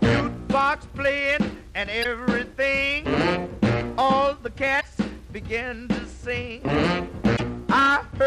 and everything. All the cats began to sing. I